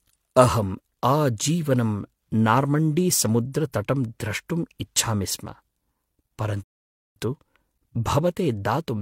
अहम् आजीवनं नार्मण्डीसमुद्रतटं द्रष्टुम् इच्छामि स्म, परन्तु भवते दातुं